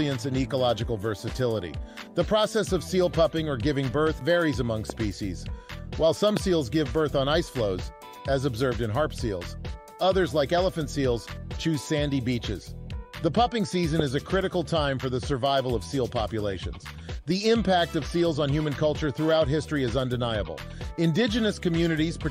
and ecological versatility. The process of seal pupping or giving birth varies among species. While some seals give birth on ice floes, as observed in harp seals, others, like elephant seals, choose sandy beaches. The pupping season is a critical time for the survival of seal populations. The impact of seals on human culture throughout history is undeniable. Indigenous communities,